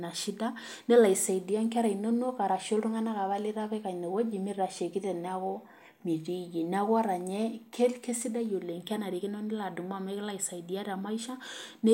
ina shida ,nelo aisaidia inkera inonok orashu iltunganak apa litipika ine weji meitasheki teneeku mitii yie. neeku ninye keisidai oleng, kenarikino nilo adumu amu ekilo aisaidia temaisha naa